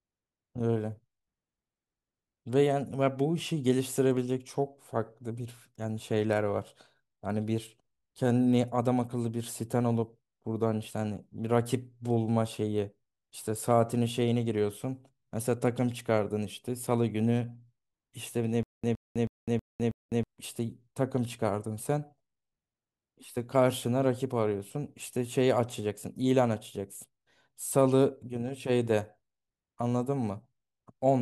Öyle. Ve yani ve bu işi geliştirebilecek çok farklı bir yani şeyler var. Yani bir kendini adam akıllı bir siten olup buradan işte hani bir rakip bulma şeyi işte saatini şeyini giriyorsun. Mesela takım çıkardın işte salı günü işte ne işte takım çıkardın sen. İşte karşına rakip arıyorsun. İşte şeyi açacaksın, ilan açacaksın. Salı günü şeyde Anladın mı?